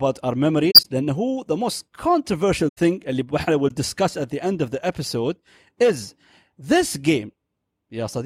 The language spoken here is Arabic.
اباوت اور ميموريز لانه هو ذا موست كونتروفيرشال ثينج اللي احنا ويل ديسكاس ات ذا اند اوف ذا ابيسود از ذيس جيم يا صديقي